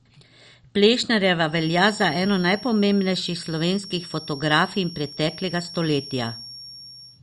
Plešnarjeva velja za eno najpomembnejših slovenskih fotografinj preteklega stoletja.